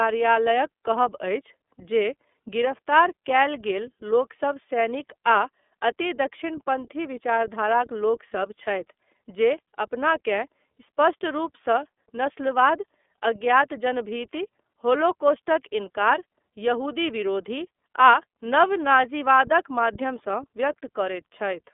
कार्यालयक कहब अछि जे गिरफ्तार कयल गेल लोकसब सैनिक आ अति दक्षिणपन्थी विचारधाराक लोकसब छथि जे अपनाकेँ स्पष्ट रूपसँ नस्लवाद, अज्ञातजनभीति, होलोकॉस्टक इनकार, यहूदी विरोधी आ नव नाज़ीवादक माध्यमसँ व्यक्त करैत छथि।